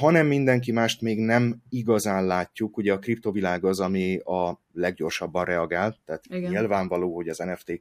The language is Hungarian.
hanem mindenki mást még nem igazán látjuk, ugye a kriptovilág az, ami a leggyorsabban reagál, tehát Igen. nyilvánvaló, hogy az NFT-k